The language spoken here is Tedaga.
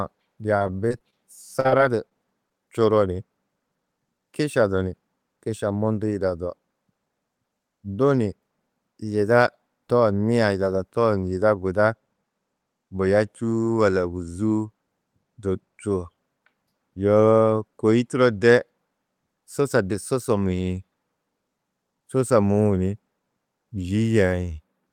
yaaabi sara du čuro ni kiša du ni kiša mundu yidado, du ni yida tooni yidado tooni yida guda buya čû walla ôguzuu du čûo, yoo kôi turo de susa du susa mûĩ, susa mûu ni yî yeĩ,